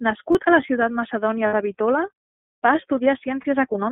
Nascut a la ciutat macedònia de Bitola, va estudiar Ciències Econòmiques